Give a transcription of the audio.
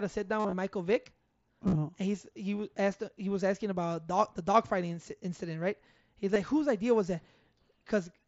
a sit down with Michael Vick. Uh-huh. He's he was asked he was asking about dog, the dogfighting inc- incident, right? He's like, "Whose idea was that?" Because